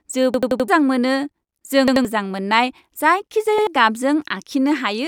जोबोद मोजां मोनो। जों मोजां मोननाय जायखिजाया गाबजों आखिनो